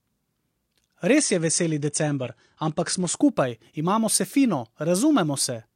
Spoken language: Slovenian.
Res je veseli december, ampak smo skupaj, imamo se fino, razumemo se.